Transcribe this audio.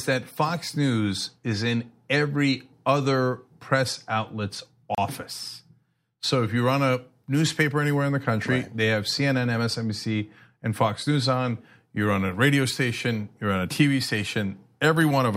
that Fox News is in every other press outlet's office. So if you run a newspaper anywhere in the country, right. they have CNN, MSNBC, and Fox News on. You're on a radio station, you're on a TV station, Every one of